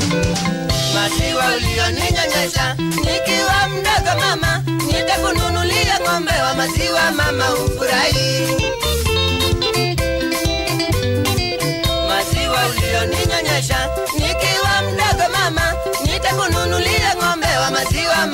ulioninyonyesha. Nikiwa mdogo mama, nitakununulia ng'ombe wa maziwa mama, ufurahi. Maziwa ulioninyonyesha, nikiwa mdogo mama, nitakununulia ng'ombe wa maziwa